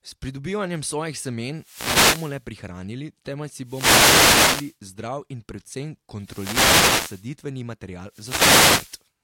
S pridobivanjem svojih semen ne bomo le prihranili, temveč si bomo zagotovili zdrav in predvsem kontroliran saditveni material za svoj vrt.